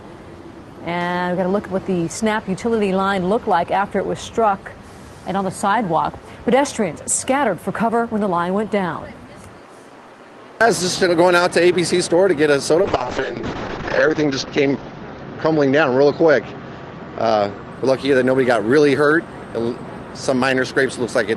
And we've got to look at what the snap utility line looked like after it was struck and on the sidewalk. Pedestrians scattered for cover when the line went down. I was just going out to ABC store to get a soda pop, and everything just came crumbling down real quick. Uh, we're lucky that nobody got really hurt. Some minor scrapes looks like it